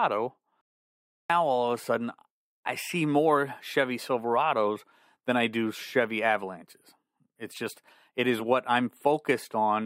now all of a sudden I see more Chevy Silverados than I do Chevy Avalanches. It's just it is what I'm focused on